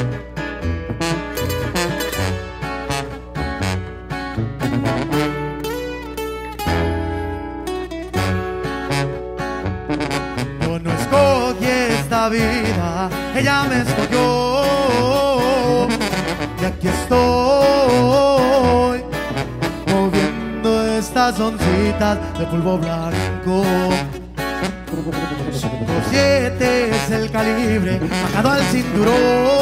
Yo no escogí esta vida, ella me escogió. citas de polvo blanco. 7 es el calibre bajado al cinturón.